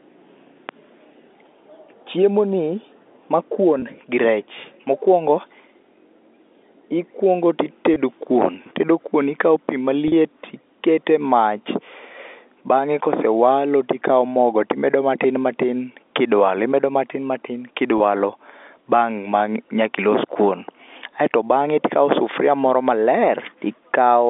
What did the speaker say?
Chiemoni, ma kuon gi rech. Mokuongo, ikuongo titedo kuon. Itedo kuon ikawo pi maliet, iketo e mach. Bang'e kosewalo tikawo mogo timedo matin matin tidwalo, matin matin tidwalo bang' ang' nyakilos kuon. Aeto bang'e tikawo sufuria moro maler, tikawo